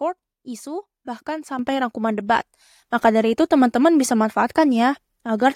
isu, bahkan sampai rangkuman debat. Maka dari itu teman-teman bisa manfaatkan ya, agar